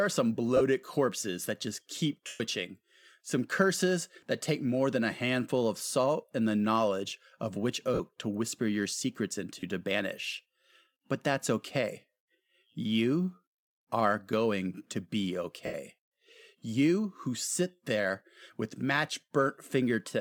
are some bloated corpses that just keep twitching, some curses that take more than a handful of salt and the knowledge of which oak to whisper your secrets into to banish. But that's okay. You are going to be okay. You who sit there with match burnt fingertips